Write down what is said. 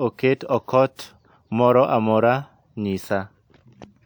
oket okot moro amora, nyisa.